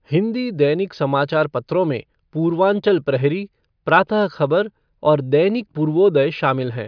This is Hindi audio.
हिंदी दैनिक समाचार पत्रों में पूर्वांचल प्रहरी, प्रातः खबर और दैनिक पूर्वोदय शामिल हैं।